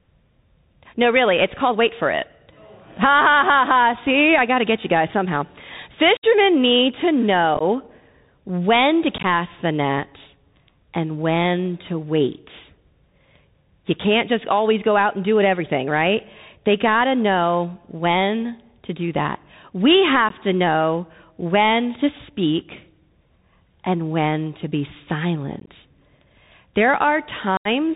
No, really, it's called Wait for It. Ha ha ha ha. See, I got to get you guys somehow. Fishermen need to know when to cast the net and when to wait. You can't just always go out and do it everything, right? They got to know when to do that. We have to know when to speak and when to be silent there are times